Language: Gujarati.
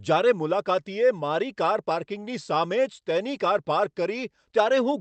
જ્યારે મુલાકાતીએ મારી કાર પાર્કિંગની સામે જ તેની કાર પાર્ક કરી ત્યારે હું